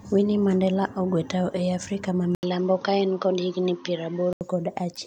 Winnie Mandela ogwee tao ei Afrika mamilambo ka en kod higni piero aboro kod achiel.